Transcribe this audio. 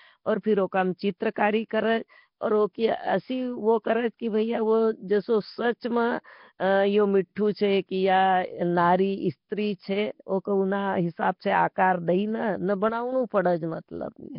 और फिर उकाम चीत्र कारी करेज। और उकी असीव वो करेज, की भाईया जसो सच में यो मिठू है कि या नारी इस्तिरी है। वो कुछ ना हिसाप है आकार दाईना न बढाऊनू पड़ाज मतलब।